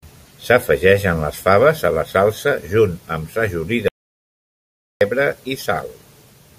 S'afegeixen les faves a la salsa junt amb sajolida pebre i sal.